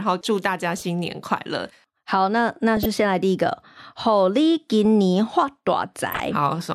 后祝大家新年快乐。好，那那是先来第一个，好利今年发大财。好，